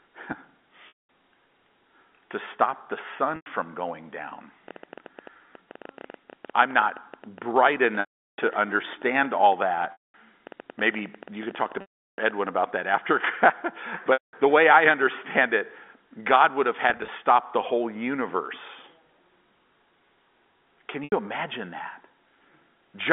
to stop the sun from going down. I'm not bright enough to understand all that. Maybe you could talk to Edwin about that after. but the way I understand it, God would have had to stop the whole universe can you imagine that?